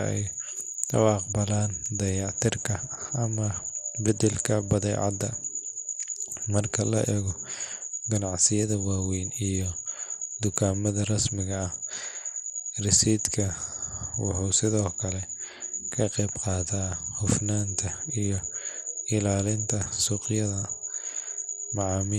marka la eego ganacsiyada wa weyn wuxuu ka qeyb qaata ilaalinta suuqyada macamiisha.